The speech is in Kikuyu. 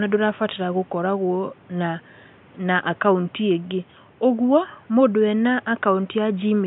ona ndũrabatara gũkoragwo na, na akaunti ĩngĩ, ũguo, mũndũ ena akaunti ya G-Mail,